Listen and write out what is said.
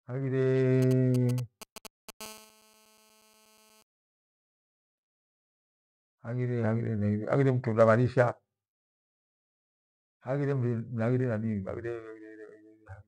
haghire haghire haghire mtundabha risha, haghiree nani haghire haghire